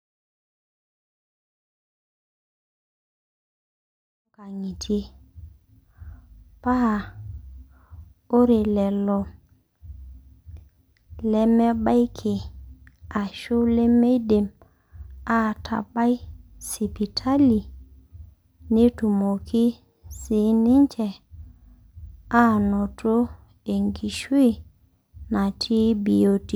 atabaiki itung'anak too nkang'itie paa ore lelo lemebaiki ashu lemeidim atabau sipatali netumoki sii niche anoto enkishu natii biotisho